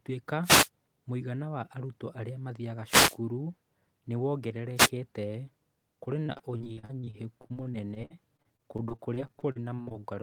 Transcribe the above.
gũtuĩka mũigana wa arutwo arĩa mathiaga cukuru nĩ wongererekete, kũrĩ na ũnyihanyihĩku mũnene kũndũ kũrĩa kũrĩ na